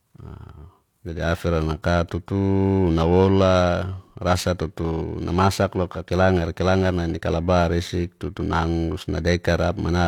jadi a'fira naka tutu nawola rasa tutu namasak loka kelangar-kelangar nai'i kalabaresi tutunangrus nadekara mana